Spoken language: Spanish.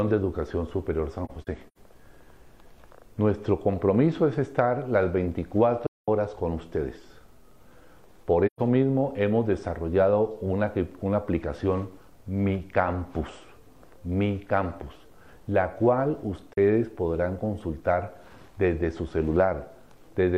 de Educación Superior San José. Nuestro compromiso es estar las 24 horas con ustedes. Por eso mismo hemos desarrollado una, una aplicación Mi Campus, Mi Campus, la cual ustedes podrán consultar desde su celular, desde